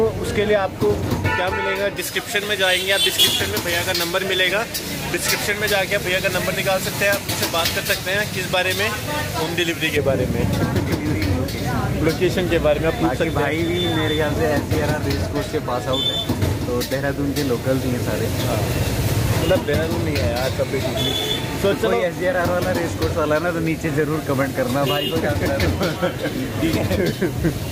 उसके लिए आपको क्या मिलेगा डिस्क्रिप्शन में जाएंगे आप डिस्क्रिप्शन में भैया का नंबर मिलेगा डिस्क्रिप्शन में जाके आप भैया का नंबर निकाल सकते हैं आप उनसे बात कर सकते हैं किस बारे में होम डिलीवरी के बारे में लोकेशन के बारे में आप पूछ सकते भाई भी मेरे यहाँ से S R R race course के पास आउट है तो देहरादून के लोकल भी हैं सारे हाँ। मतलब देहरादून नहीं है यार सब सो चलो एस जी आर वाला रेस कोर्स वाला ना तो नीचे ज़रूर कमेंट करना भाई को क्या ठीक है